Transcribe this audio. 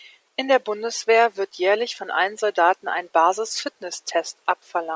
In der Bundeswehr wird jährlich von allen Soldaten ein Basis-Fitness-Test abverlangt.